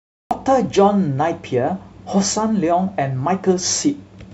Walter John Napier Hossan Leong and Michael Seet